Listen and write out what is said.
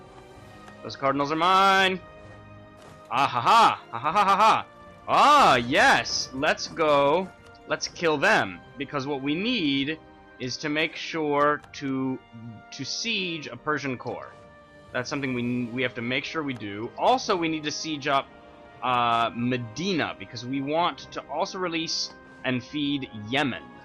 Those cardinals are mine! Ah ha ha! Ha ha ha ha ha! Ah, yes! Let's go. Let's kill them. Because what we need is to make sure to to siege a Persian core. That's something we we have to make sure we do. Also, we need to siege up uh, Medina because we want to also release and feed Yemen.